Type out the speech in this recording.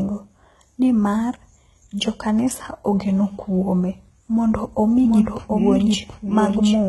nengo nimar jokanisa ogeno kuome mondo omigi puonj mag